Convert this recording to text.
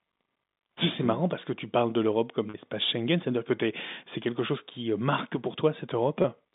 C'est marrant parce que tu parles de l'Europe comme l'espace Schengen, c'est-à-dire que c'est quelque chose qui marque pour toi cette Europe